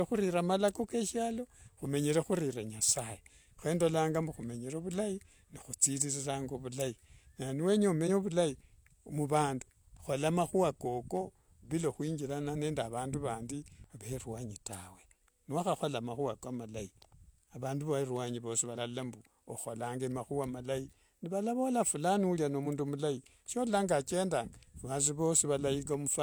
huriire amalako keshialo, humenyere nehurire nyasaye, kho ndolanga mbu humenyere ovulayi ne hutsiriranga ovulayi, naye niwenya omenye ovulayi muvaandu, khola mahua koko bila hwinjirana nende avaandu vandi ve erwanyi tawe, newahahola amahuako malayi avandu veerwanyi vosi valalola mbu oholanga emahua malayi nevalavola fulani urya ne mundu omulayi, shoolola ngacheendanga, vaandu voosi valaiga mfano